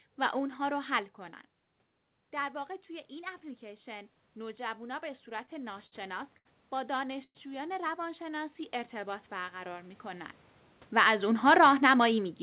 و اونها رو حل کنن. در واقع توی این اپلیکیشن نوجوانا به صورت ناشناس با دانشجویان روانشناسی ارتباط برقرار میکنن و از اونها راهنمایی میگیرن.